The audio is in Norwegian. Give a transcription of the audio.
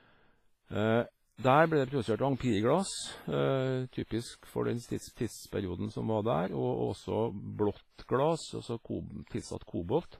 Der ble det produsert empire-glass, typisk for den stids tidsperioden som var der, og også blått glass, altså kobm tilsatt kobolt.